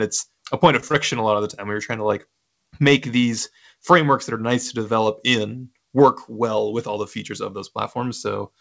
it's a point of friction a lot of the time. We were trying to like make these frameworks that are nice to develop in work well with all the features of those platforms. So